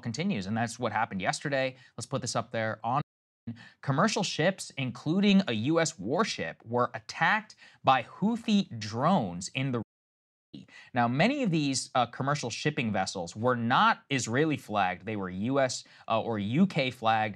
continues. And that's what happened yesterday. Let's put this up there on Commercial ships, including a U.S. warship, were attacked by Houthi drones in the Now, many of these uh, commercial shipping vessels were not Israeli flagged, they were U.S. Uh, or U.K. flagged.